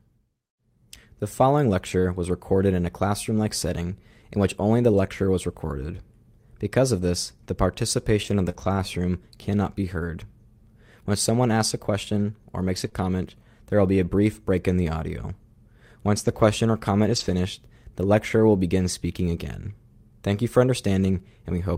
The following lecture was recorded in a classroom like setting in which only the lecture was recorded. Because of this, the participation of the classroom cannot be heard. When someone asks a question or makes a comment, there will be a brief break in the audio. Once the question or comment is finished, the lecturer will begin speaking again. Thank you for understanding, and we hope